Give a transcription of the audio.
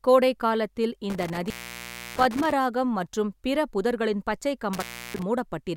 கோடை காலத்தில், பத்மராகம் மற்றும் பிற புதர்களின் பச்சை மூடப்பட்டிருக்கும்.